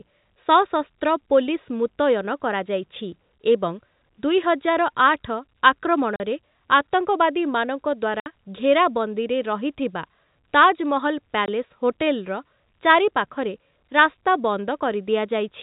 ସଶସ୍ତ୍ର ପୋଲିସ୍ ମୁତୟନ କରାଯାଇଛି ଏବଂ ଦୁଇ ହଜାର ଆଠ ଆକ୍ରମଣରେ ଆତଙ୍କବାଦୀମାନଙ୍କ ଦ୍ୱାରା ଘେରାବନ୍ଦୀରେ ରହିଥିବା ତାଜ୍‌ମହଲ ପ୍ୟାଲେସ୍ ହୋଟେଲ୍‌ର ଚାରିପାଖରେ ରାସ୍ତା ବନ୍ଦ କରିଦିଆଯାଇଛି